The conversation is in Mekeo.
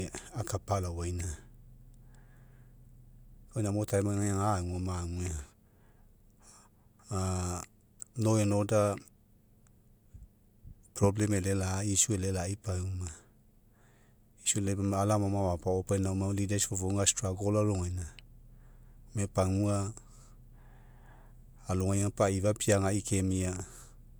akapa alaoaina pau inamo time aga ga aguoma ague law and order problem e'ele lai issue e'elelai pauma issue ala amaoma amapaopaina aoma leaders fofougai a'struggle alogaina gome pagua alogai aga aifa piagai